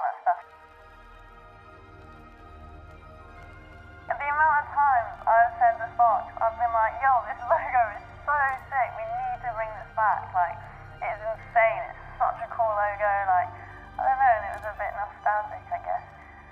that stuff. The amount of times I've said the Fox, I've been like, yo, this logo is so sick, we need to bring this back. Like, it's insane, it's such a cool logo, like, I don't know, and it was a bit nostalgic, I guess.